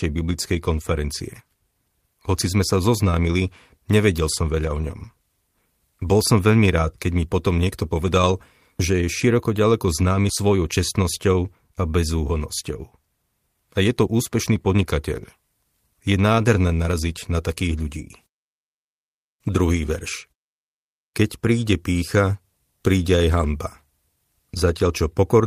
biblickej konferencie. Hoci sme sa zoznámili, nevedel som veľa o ňom. Bol som veľmi rád, keď mi potom niekto povedal, že je široko ďaleko známy svojou čestnosťou a bezúhonnosťou. A je to úspešný podnikateľ. Je nádherné naraziť na takých ľudí. Druhý verš. Keď príde pícha, príde aj hamba. Zatiaľ čo pokorný